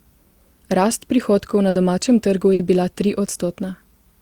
Rast prihodkov na domačem trgu je bila triodstotna.